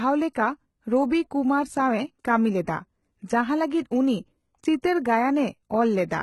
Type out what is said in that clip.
ᱫᱷᱟᱣ ᱞᱮᱠᱟ ᱨᱚᱵᱤ ᱠᱩᱢᱟᱨ ᱥᱟᱣᱮ ᱠᱟᱢᱤ ᱞᱮᱫᱟ, ᱡᱟᱦᱟᱸ ᱞᱟᱹᱜᱤᱫ ᱩᱱᱤ ᱪᱤᱛᱟᱹᱨᱜᱟᱭᱟᱱ ᱮ ᱚᱞᱞᱮᱫᱟ᱾